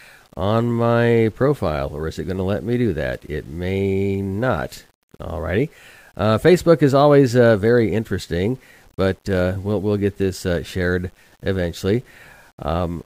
on my profile, or is it going to let me do that? It may not. Alrighty. Uh, Facebook is always uh, very interesting, but uh, we'll, we'll get this uh, shared eventually. Um,